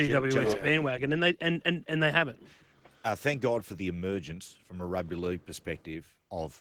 GWS bandwagon, and they and, and, and they haven't. Uh, thank God for the emergence from a rugby league perspective of